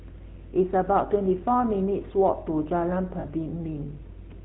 it's about twenty four minutes walk to Jalan Pemimpin